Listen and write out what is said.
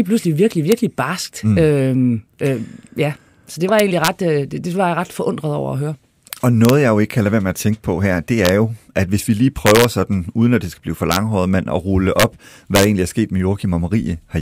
pludselig virkelig, virkelig barskt. Mm. Øhm, øh, ja, så det var egentlig ret, øh, det, det var jeg ret forundret over at høre. Og noget, jeg jo ikke kan lade være med at tænke på her, det er jo, at hvis vi lige prøver sådan, uden at det skal blive for langhåret, men at rulle op, hvad der egentlig er sket med Joachim og Marie